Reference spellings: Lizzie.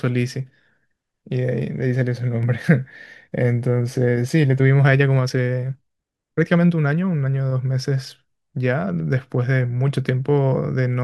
Lizzy y de ahí, de ahí salió su nombre. Entonces sí, le tuvimos a ella como hace prácticamente un año, un año, dos meses ya, después de mucho tiempo de